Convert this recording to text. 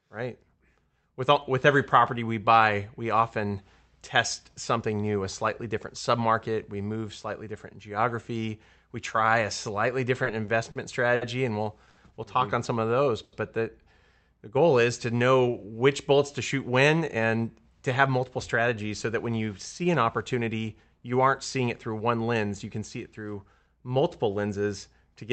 right? With all, with every property we buy, we often test something new, a slightly different submarket. We move slightly different geography we try a slightly different investment strategy, and we'll we'll talk mm-hmm. on some of those. But the the goal is to know which bullets to shoot when, and to have multiple strategies, so that when you see an opportunity, you aren't seeing it through one lens. You can see it through multiple lenses to